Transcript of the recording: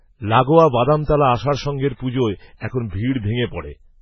লাগোয়া বাদামতলা আষাঢ় সঙ্ঘের পুজোয় এখন ভিড় ভেঙে পড়ে